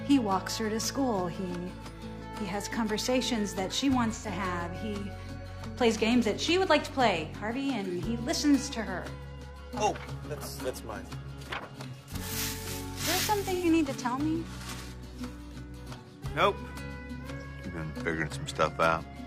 He walks her to school. He he has conversations that she wants to have. He plays games that she would like to play, Harvey, and he listens to her. Oh, that's that's mine. Is there something you need to tell me? Nope. You've been figuring some stuff out.